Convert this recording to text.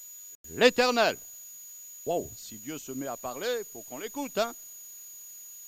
l'Éternel. Wow, si Dieu se met à parler, il faut qu'on l'écoute. Hein